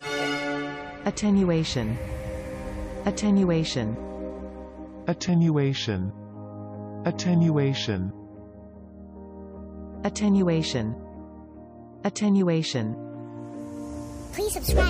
Attenuation. Attenuation. Attenuation. Attenuation. Attenuation. Attenuation. Please subscribe